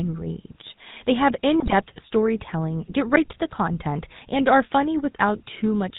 and rage. They have in depth storytelling, get right to the content, and are funny without too much